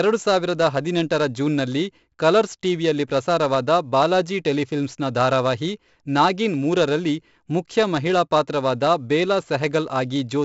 ಎರಡು ಸಾವಿರದ ಹದಿನೆಂಟರ ಜೂನ್ನಲ್ಲಿ, ಕಲರ್ಸ್ ಟಿವಿಯಲ್ಲಿ ಪ್ರಸಾರವಾದ ಬಾಲಾಜಿ ಟೆಲಿಫಿಲ್ಮ್ಸ್ನ ಧಾರಾವಾಹಿ, ನಾಗಿನ್ ಮೂರರಲ್ಲಿ, ಮುಖ್ಯ ಮಹಿಳಾ ಪಾತ್ರವಾದ ಬೇಲಾ ಸೆಹಗಲ್ ಆಗಿ